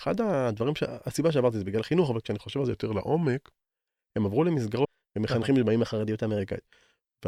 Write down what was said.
ואחד הדברים, ש... הסיבה שעברתי זה בגלל חינוך, אבל כשאני חושב על זה יותר לעומק, הם עברו למסגרות הם מחנכים שבאים מהחרדיות האמריקאית.